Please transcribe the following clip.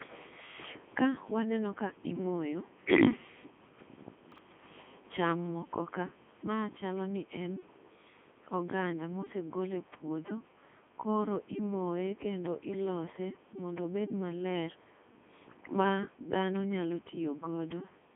Ka waneno ka imoyo cham moko ka, ma chalo ni en oganda mose gol e puodho. Koro imoye kendo ilose mondo obed maler ma dhano nyalo tiyo godo